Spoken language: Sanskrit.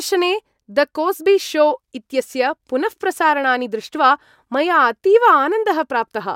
"द कोस्बी शो" इत्यस्य पुनःप्रसारणानि दृष्ट्वा मया अतीव आनन्दः प्राप्तः।